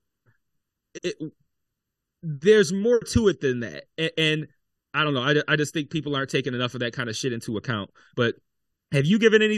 it, there's more to it than that, and, and I don't know. I, I just think people aren't taking enough of that kind of shit into account. But have you given any